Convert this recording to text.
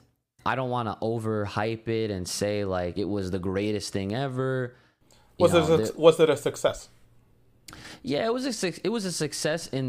I don't want to overhype it and say like it was the greatest thing ever. was know, it a, was it a success? Yeah, it was a it was a success in